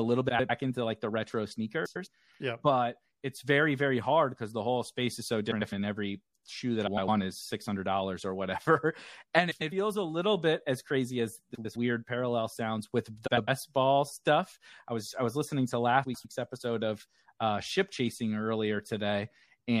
little bit back into like the retro sneakers. Yeah. But it's very, very hard because the whole space is so different and every shoe that I want is $600 or whatever. And it feels a little bit as crazy as this weird parallel sounds with the best ball stuff. I was I was listening to last week's episode of uh, ship chasing earlier today